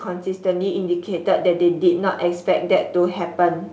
consistently indicated that they did not expect that to happen